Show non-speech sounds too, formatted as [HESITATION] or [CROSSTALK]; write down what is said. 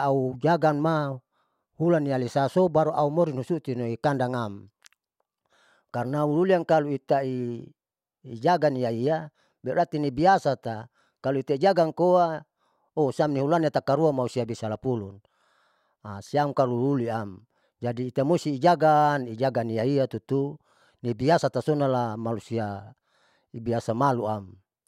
aujagama hulan soalisa baru aumorin lutukandan, karna uliuliamta kaloitai jagaiaia tatinibiasata kaloitae jaga amkoa ohhsian nihulan osiamti salapulu [HESITATION] jadiitamusi ijaga ijaga aniaiatutu nibiasa tutuaumakasona malusia ibiasamaluam.